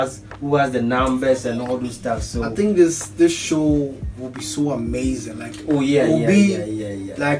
has who has the numbers and all those stuff. So I think this this show will be so amazing. Like oh yeah, yeah, be, yeah, yeah, yeah. Like